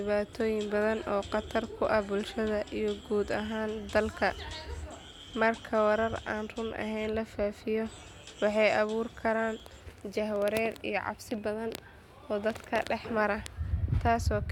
dhibaatooyin badan oo khatar ku ah bulshada iyo guud ahaan dalka. Marka warar aan run ahayn la faafiyo waxay abuuri karaan jahawareer iyo cabsi badan oo dadka dhex mara, taasoo